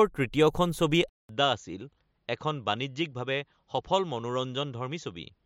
তৃতীয়খন ছবি আড্ডা আছিল এখন বাণিজ্যিকভাৱে সফল মনোৰঞ্জনধৰ্মী ছবি।